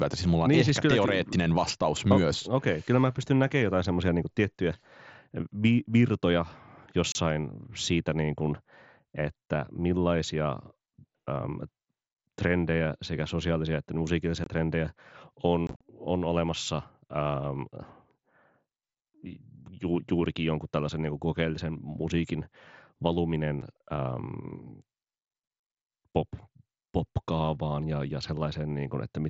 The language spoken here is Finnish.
Siis mulla on niin, ehkä siis kyllä, teoreettinen vastaus no, myös. Okei, okay. kyllä mä pystyn näkemään jotain semmoisia niin tiettyjä eh, vi- virtoja jossain siitä, niin kuin, että millaisia äm, trendejä, sekä sosiaalisia että musiikillisia trendejä on, on olemassa äm, ju, juurikin jonkun tällaisen niin kuin kokeellisen musiikin valuminen äm, pop, popkaavaan ja, ja sellaiseen, niin kuin, että